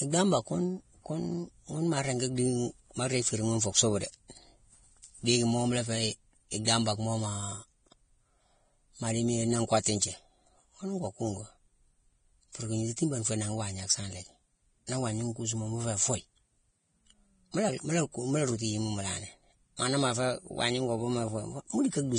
dhamback kune-kune ghune maa ringi dhii-maa ringi féérine ghune fuu suuwu dé. Dhiiki mo mu la féé yack dhamback mo maa ma di miine nii nkottu nthié. Ghune ngo kuugé. Purké gnoju tiibade nféé nangh waagna ak saane lacki. Ni waagna nkuusumo mu faa afoye, mu la-mu la-ku-mu la rootu yéma mu lan nini. Maa ni ma féé waagne ngo buumo foye, mu dicka